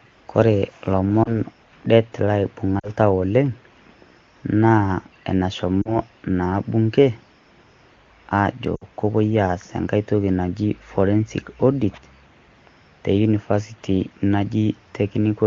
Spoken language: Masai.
Kore ilomon det laibung'a oltau oleng' naa enashomo Bunge aajo kepuo aas entoki naji Forensic edit te University naji Technical